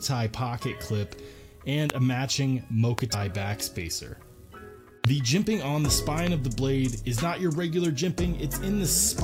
pocket clip and a matching back backspacer. The jimping on the spine of the blade is not your regular jimping, it's in the spiral